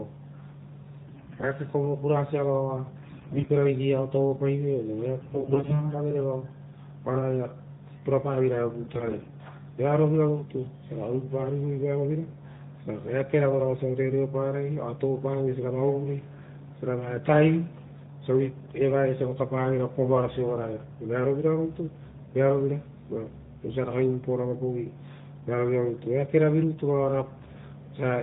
oeake kovo pura sia vao oa a vuipai ra egei ao tauvapai vo oo eake kovo purasia avara vere oa igei ao tauvapaveira vorokiro rutu ia, vearo vira rutu vosia ragai uvupariovo osia reoreo para oa tovopa voi osiara ragai uvuri oisiara vaia tarai evaia osia vokapavera kovoara sovaraia, vearovira rutu, vearovira vosia ragai uvupaoro avapaue, vearovira rutu eake navi rutu oara, vosia